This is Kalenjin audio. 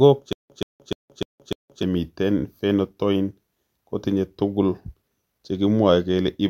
che miten phenytoin kotinye tugul che kimwoe kele